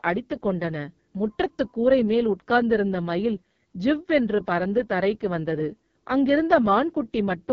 அடித்து கொண்டன முற்றத்து கூரை மேல் உட்கார்ந்திருந்த மயில் ஜிவ்வென்று பறந்து தரைக்கு வந்தது அங்கிருந்த மான்குட்டி மட்டும்